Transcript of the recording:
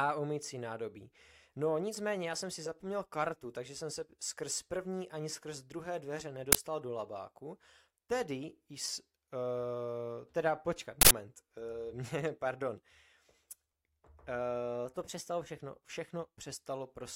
a umýt si nádobí. No nicméně, já jsem si zapomněl kartu, takže jsem se skrz první ani skrz druhé dveře nedostal do labáku, tedy, js, uh, eh, teda počkat, moment, uh, pardon, uh, to přestalo všechno, všechno přestalo prostě